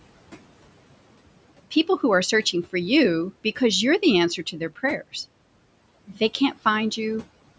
People who are searching for you because you're the answer to their prayers. They can't find you,